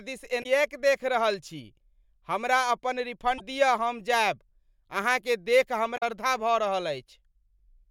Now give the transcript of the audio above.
दिस किएक देखि रहल छी, हमरा अपन रिफन्ड दियऽ हम जायब। अहाँकेँ देखि हमरा असरधा भऽ रहल अछि।